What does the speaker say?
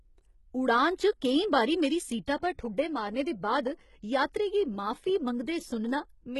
उड़ान च केईं बारी मेरी सीटा पर ठुड्डे मारने दे बाद यात्री गी माफी मंगदे सुनना